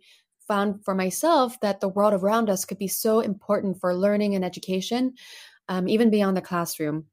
found for myself that the world around us could be so important for learning and education, um, even beyond the classroom.